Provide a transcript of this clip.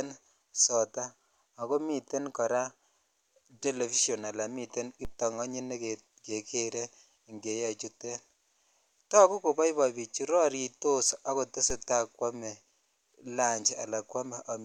soda akomiten koraa [cs[television [cs[ala kibtangonyit ne kekeree keyoe chutet togu koboiboi bichuton roritos akotesetai kwome lanchi ala kwome